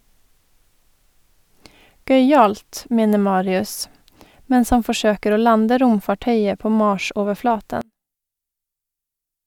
- Gøyalt, mener Marius, mens han forsøker å lande romfartøyet på Mars-overflaten.